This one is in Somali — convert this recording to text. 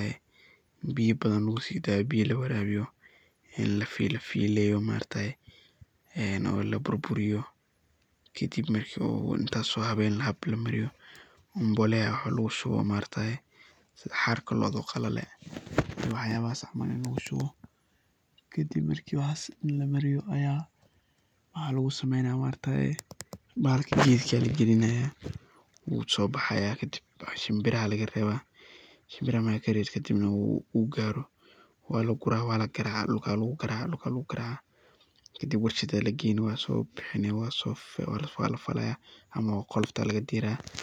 Biyo badan lagu sidayo ,la warabiyo lafileyo ,laburburiyo ,lasifeyo kadib mbolea lagu shubo sidha xarka locda oo qalale wax yalahas camal lagu shubo ,kadib marki wax dhan lamariyo aya waxa lagu sumeynaya maaragtaye ,bahalka geedka lagalinaya wuu so bahaya ,kadib shiimbiraha laga reba kadib uu garo waa lagura kadib dhulka lagu garacaa, dhulka lagu garacaa, kadib warshada lageyni wasobixini lasofalaya ama qolofta aa laga dirayaa